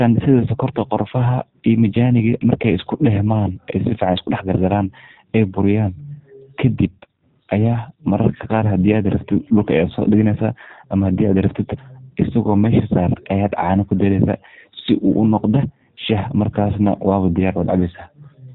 sithii sokorta ama qorfaha iyo majaniga, marki ee iskudeman ee sifican isku dax galgalan, ee buriyaan kadiib aya mararka qar hadi arabto dulka aya sodigeysaa, ama hadii aa rabtiid isago mesha saran aya cana kdareysaa, si u unoqdo Shaah, markasna waba diyar waa cabeysaa.